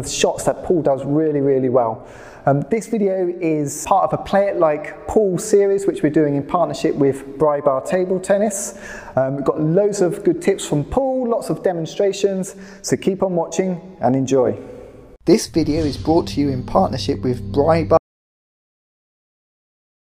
shots that Paul does really, really well. Um, this video is part of a Play It Like Paul series, which we're doing in partnership with Bribar Table Tennis. Um, we've got loads of good tips from Paul, lots of demonstrations, so keep on watching and enjoy. This video is brought to you in partnership with Bribar